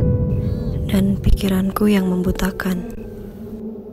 dan pikiranku yang membutakan.